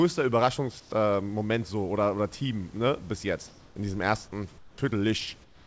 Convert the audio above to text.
größter Überraschungsmoment äh, so oder, oder Team ne, bis jetzt in diesem ersten Viertellisch